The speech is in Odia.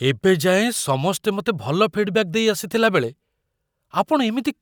ଏବେ ଯାଏଁ ସମସ୍ତେ ମତେ ଭଲ ଫି'ଡ୍ବ୍ୟାକ୍ ଦେଇ ଆସିଥିଲାବେଳେ, ଆପଣ ଏମିତି